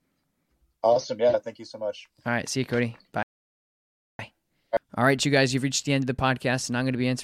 Awesome. Yeah. Thank you so much. All right. See you, Cody. Bye. All right, you guys, you've reached the end of the podcast, and I'm going to be answering